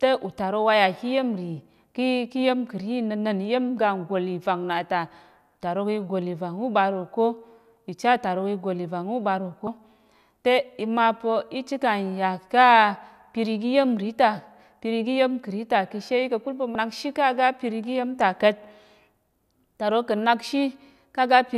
Te utarok waya kiyemri ki kiyem kəri nənən iyem ga ngòl ivang nata tarok igòl ivang uɓarwo ko icha tarok igòl ivang uɓarwo ko te imapa̱ ichikan yaka pir igiyəmri ta pir igiyəmkərita kashe yi kakul pa̱ nakshi kaga pir igi yem ta ka̱t tarok ka̱ nakshi kaga pir